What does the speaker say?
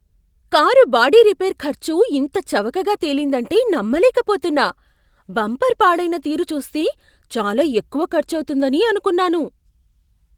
Car body repair ఖర్చు ఇంత చవకగా తేలిందంటే నమ్మలేకపోతున్నా! బంపర్ పాడైన తీరు చూస్తే చాలా ఎక్కువ ఖర్చవుతుందని అనుకున్నాను.